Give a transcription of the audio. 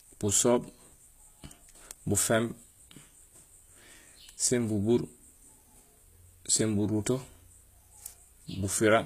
busoob, buféemb sin bubuur sin buruto, bufira